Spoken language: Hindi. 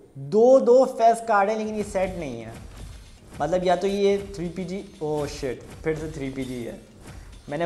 दो दो फेस कार्ड है लेकिन ये सेट नहीं है मतलब या तो ये थ्री पी जी ओ शेट फिर से थ्री पी जी है मैंने